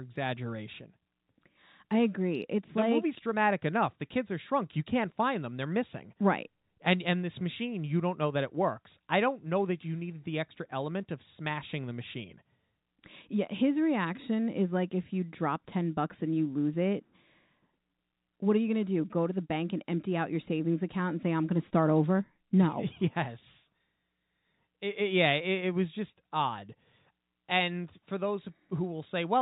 exaggeration. I agree. It's the like the movie's dramatic enough. The kids are shrunk. You can't find them. They're missing. Right. And and this machine, you don't know that it works. I don't know that you needed the extra element of smashing the machine. Yeah, his reaction is like if you drop 10 bucks and you lose it what are you going to do? Go to the bank and empty out your savings account and say, I'm going to start over? No. yes. It, it, yeah, it, it was just odd. And for those who will say, well,